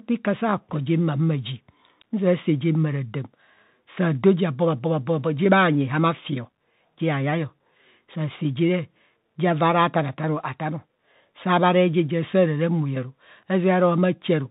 Nzia saa je maa radaam, je hayai sa sạạ je re, ja vaa raa taa na taa, ataa no saa bha reb je, ja saa raaramoa aru azaa aro haama chaa